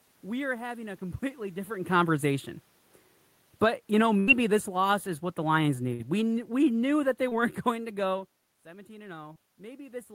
we are having a completely different conversation. But, you know, maybe this loss is what the Lions needed. We, we knew that they weren't going to go 17 and 0. Maybe this